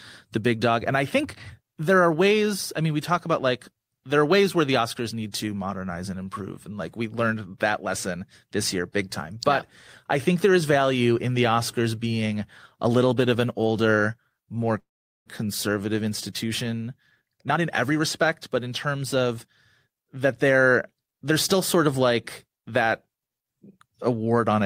the big dog. And I think there are ways, I mean, we talk about like there are ways where the Oscars need to modernize and improve. And like we learned that lesson this year big time. But yeah. I think there is value in the Oscars being a little bit of an older, more conservative institution, not in every respect, but in terms of that they're they're still sort of like that Award ward on a